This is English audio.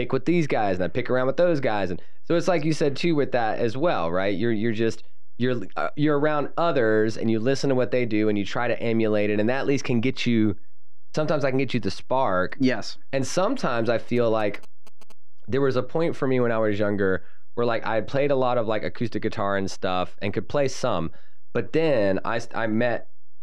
pick with these guys and I'd pick around with those guys and so it's like you said too with that as well, right? You're you're just you're uh, you're around others and you listen to what they do and you try to emulate it and that at least can get you sometimes I can get you the spark. Yes. And sometimes I feel like there was a point for me when I was younger where like I played a lot of like acoustic guitar and stuff and could play some, but then I I met